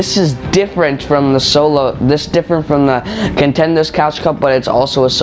this is different from the solo, this different from the Contenders Cash Cup, but it's also a